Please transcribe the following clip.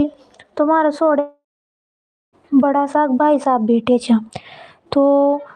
तो मारे सोडे बड़ा सा भाईसाहब बैठआ था। तो